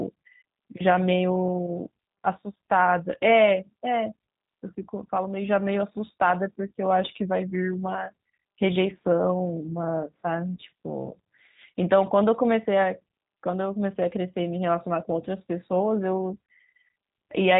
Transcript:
já meio assustada. É, é. Eu fico, falo meio já meio assustada porque eu acho que vai vir uma rejeição, uma, sabe, tipo. Então, quando eu comecei a quando eu comecei a crescer e me relacionar com outras pessoas, eu e